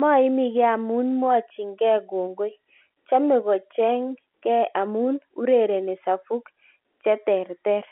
Moimige amun mwochinge kongoi, chome koche ge amun urereni safuk cheterter.